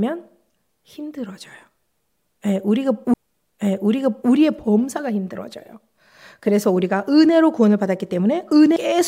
않으면 힘들어져요. 예, 우리가 우리의 범사가 힘들어져요. 그래서 우리가 은혜로 구원을 받았기 때문에 은혜 계속